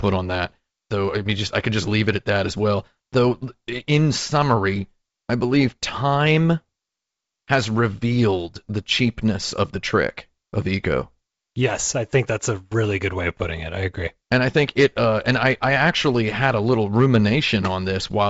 put on that. Though I mean just I could just leave it at that as well. Though in summary, I believe time has revealed the cheapness of the trick of ego. Yes, I think that's a really good way of putting it. I agree. And I think it, uh, and I, I actually had a little rumination on this while